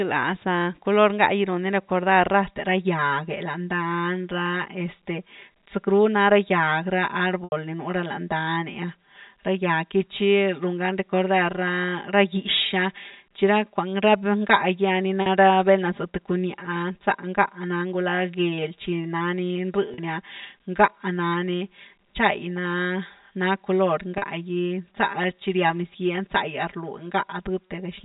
rchiglaza ah, color ngá run ni recordar rathe ra gyag’e lañ dany ra, este, zackru ná ra gyag ra árbol ni nú ra lañ dany’ah ra gyag gy tchi run gani recordar ra –ra gíx ‘ah chi ra cuan ra ngá gi’a ni na ra vel na za th cuñáh nzá ngá nani gula gel chi naninrëny’a, ngá nani chai na color ngá gy, nzá, chi riab niz gye nzagyas rlui ngá dëthe gëxlyw.